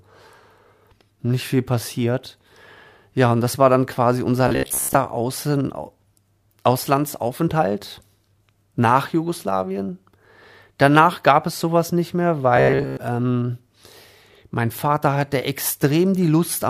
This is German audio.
nicht viel passiert. Ja, und das war dann quasi unser letzter Außen Auslandsaufenthalt nach Jugoslawien. Danach gab es sowas nicht mehr, weil ähm, mein Vater hatte extrem die Lust